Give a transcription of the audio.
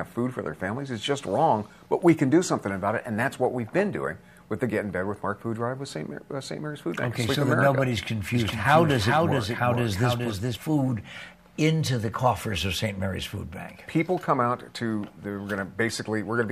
have food for their families is just wrong. But we can do something about it, and that's what we've been doing with the Get in Bed with Mark Food Drive with St. uh, St. Mary's Food Bank. Okay, Sleep so that nobody's confused. How does it work? How does this put food into the coffers of St. Mary's Food Bank? People come out to, the, we're going to basically, we're going